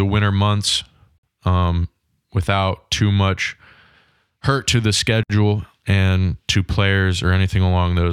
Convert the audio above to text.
winter months um, without too much hurt to the schedule and to players or anything along those